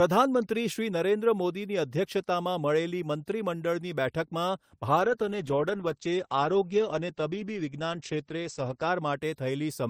પ્રધાનમંત્રી શ્રી નરેન્દ્ર મોદીની અધ્યક્ષતામાં મળેલી મંત્રીમંડળની બેઠકમાં ભારત અને જોર્ડન વચ્ચે આરોગ્ય અને તબીબી વિજ્ઞાન ક્ષેત્રે સહકાર માટે થયેલી